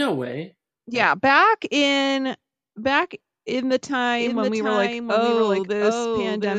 no way. Yeah, back in back in the time when we were like, oh, this pandemic